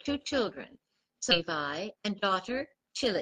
two children: son, Levi, and daughter, Chilli.